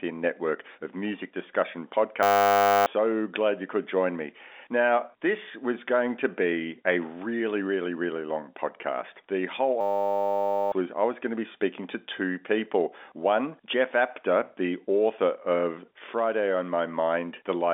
network of music discussion podcasts. So glad you could join me. Now, this was going to be a really, really, really long podcast. The whole was I was going to be speaking to two people. One, Jeff Apter, the author of Friday on My Mind, The Life